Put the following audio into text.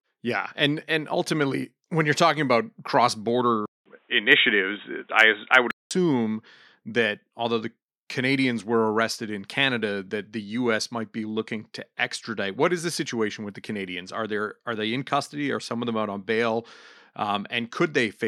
yeah and and ultimately when you're talking about cross border initiatives i i would assume that although the Canadians were arrested in Canada that the US might be looking to extradite. What is the situation with the Canadians? Are there are they in custody? Are some of them out on bail? Um, and could they